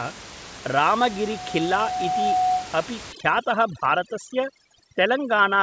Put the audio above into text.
रामगिरीखिल्ला इति अपि ख्यातः भारतस्य तेलङ्गाना